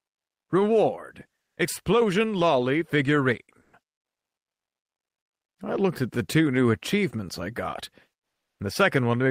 Reward Explosion Lolly Figure 8. I looked at the two new achievements I got, and the second one made